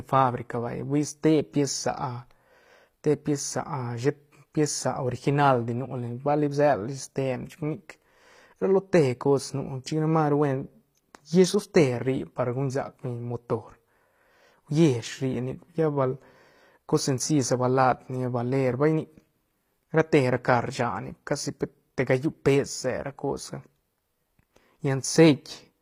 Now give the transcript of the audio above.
fabrica vay hui ste pies te pies ah a shet pies original di nu lenga bali bsel rashi stene chu nic ra lo te cos nu chic mas ru buen uiesh soste rri par guñ sac beñ motor uiesh rri nic lla bal cos sensi sa balat ni baler bai nic ra te ra car rsa nic casi pet te gallu pes se ra cosga lla ciet